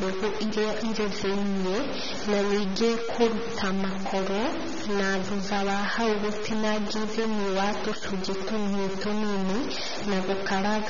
mbegu iria irĩ thĩinĩ na nĩngĩ kūruta makoro na thutha wa hau gūtinangia thĩinĩ wa tūcunjĩ tūnini tūnini na gūkaranga